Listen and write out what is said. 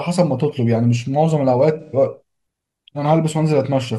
حسب ما تطلب يعني مش معظم الاوقات انا هلبس وانزل اتمشى